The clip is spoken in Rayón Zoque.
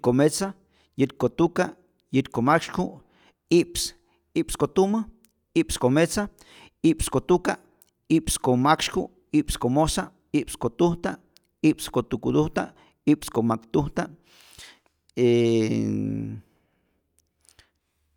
yätkometza yätkotuka’ yätkomaksyku’ i’ps i’ps ko tumä i’ps ko metza i’ps ko tuka i’ps ko maksyku i’ps ko mojsa i’ps ko tujta i’ps ko tukutujta i’ps ko majtujta e